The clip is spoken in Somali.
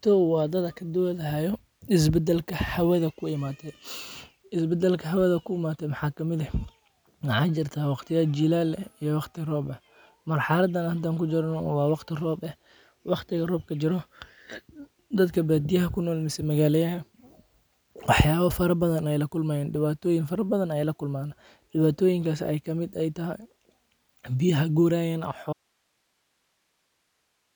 waa dad ayaa doodi haayo, isbadalka hawada ku imaade, isbadalka hawada ku imaade waxaa kamid ah, waxaa jirtaa waqtiya jilaal eh iyo waqtiya roob ah, marxalada hada aan kujirno waa waqti roob ah, waqtiga roobka jiro dadka badiyaha kunool mise magalada, wax yaaba fara badan ayeey lakulmaayan, dibaatoyin fara badan ayeey lakulmaana, dibatooyinkaas aay kamid aay tahay, biyaha guurayan oo